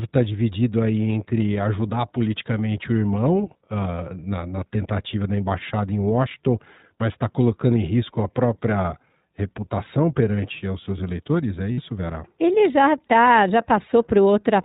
está dividido aí entre ajudar politicamente o irmão uh, na, na, tentativa da embaixada em Washington, mas está colocando em risco a própria reputação perante aos seus eleitores, é isso, Vera? Ele já tá, já passou para outra